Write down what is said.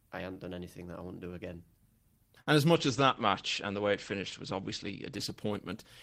I have not done anything that I will not do again. And as much as that match and the way it finished was obviously a disappointment,